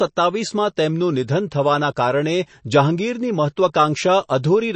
સત્તાવીસમાં તેમનું નિધન થવાના કારણે જહાંગીરની મહત્ત્વાકાંક્ષા અધુરી